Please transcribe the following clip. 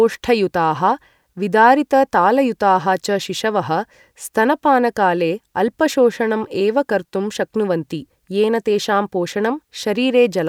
ओष्ठयुताः, विदारित तालुयुताः च शिशवः स्तनपानकाले अल्पशोषणं एव कर्तुं शक्नुवन्ति येन तेषां पोषणं, शरीरे